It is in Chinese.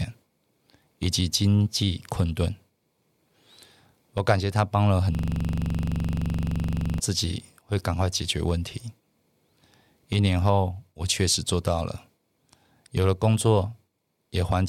以及经济困顿，我感觉他帮了很自己会赶快解决问题。一年后，我确实做到了，有了工作，也还